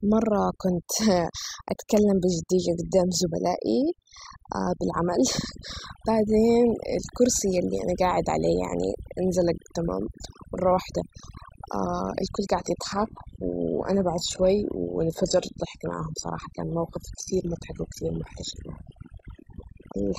مرة كنت أتكلم بجدية قدام زملائي بالعمل بعدين الكرسي ياللي أنا جاعد عليه يعني إنزلق, تمام؟ مرة واحدة, الكل جعد يضحك وأنا بعد شوي وانفجرت ضحك معاهم بصراحة كان موقف كتير مضحك, وكتير محرج كمان,